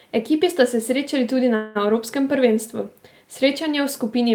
Ekipi sta se srečali tudi na evropskem prvenstvu, srečanje v skupini